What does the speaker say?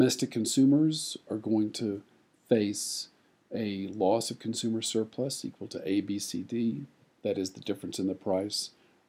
Domestic consumers are going to face a loss of consumer surplus equal to ABCD, that is the difference in the price